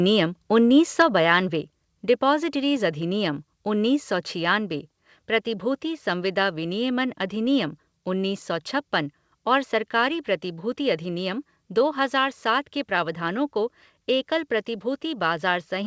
अधिनियम, उन्नीस सौ बयानवे, डिपाज़िटरीज़ अधिनियम, उन्नीस सौ छियानबे, प्रतिभूति संविदा विनियमन अधिनियम, उन्नीस सौ छप्पन और सरकारी प्रतिभूति अधिनियम, दो हज़ार सात के प्रावधानों को एकल प्रतिभूति बाज़ार संहिता